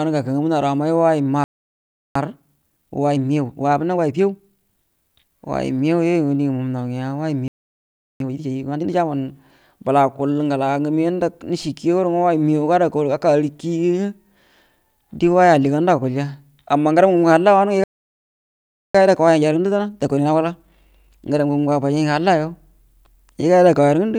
wanəngə kaka ngamu naruwa gəmay die go way mahar, way məyau way fəyaw, way fəyaw, gou yungə diengə mhəmnau gəa way məyaw ayru dəcie yyou, wanə diendə gə jaban bəla akuallə ngalangə nəcie kie guəran nguən məyau fadakau gərə gaka gərə kie ngə, die way alligan guəro akualja, amma ngəram ngamu ngə halla yəga yəda kau kumbuəa ja dakauniya auwal ga ngəram ngamu atəjay ngə halla yuə yəgu yəda kau yarə ngəndu